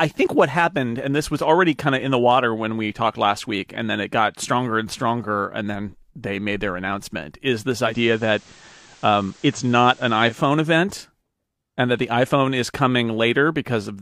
I think what happened, and this was already kind of in the water when we talked last week, and then it got stronger and stronger, and then they made their announcement, is this idea that um, it's not an iPhone event and that the iPhone is coming later because of